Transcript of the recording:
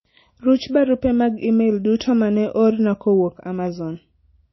ruch barupe mag email duto mane oorna kowuok amazon